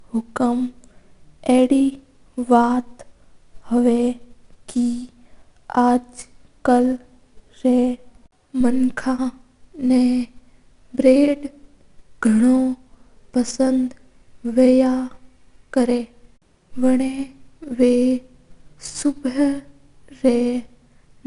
हुकूम आजकल माणका ने बरड़ गाणो पसंद हुय करया बा ब्रेड ने सुबह रा